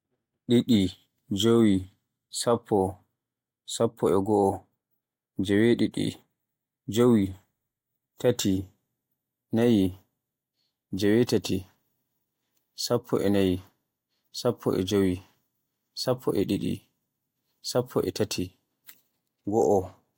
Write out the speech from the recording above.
ɗili, jowi, sappo, sappe e goo, jeweɗiɗi, jowi, tati, nayi, jewetati, sappo e nayi, sappo e jowi, sappo e tatai, sappo e ɗiɗi, go'o.